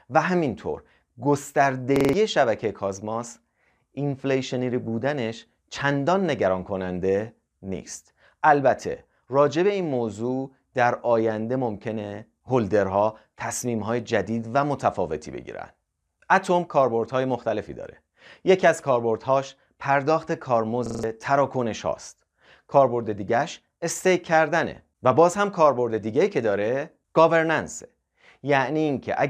و همینطور گستردگی شبکه کازماس اینفلیشنری بودنش چندان نگران کننده نیست البته راجع به این موضوع در آینده ممکنه هولدرها های جدید و متفاوتی بگیرن اتم کاربردهای مختلفی داره یکی از کاربردهاش پرداخت کارمزد تراکنش هاست کاربرد دیگهش استیک کردنه و باز هم کاربرد دیگه که داره گاورننسه یعنی اینکه